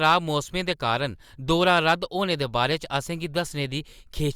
खराब मौसमै दे कारण दौरा रद्द होने दे बारे च असें गी दस्सने दी